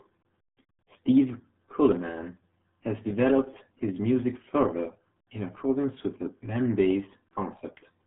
Steve Coleman has developed his music further in accordance with the M-Base concept.